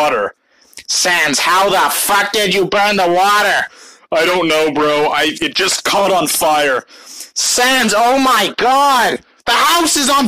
water. Sans, how the fuck did you burn the water? I don't know, bro. I it just caught on fire. Sans, oh my god! The house is on